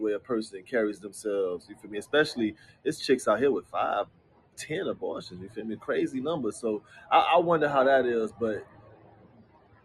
way a person carries themselves. You feel me? Especially it's chicks out here with five, ten abortions. You feel me? Crazy numbers. So I, I wonder how that is, but